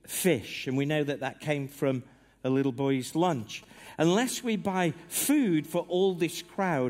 fish. And we know that that came from a little boy's lunch. Unless we buy food for all this crowd,